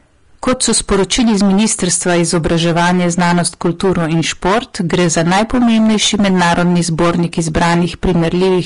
Kot so sporočili z ministrstva izobraževanje, znanost, kulturo in šport, gre za najpomembnejši mednarodni zbornik izbranih primerljivih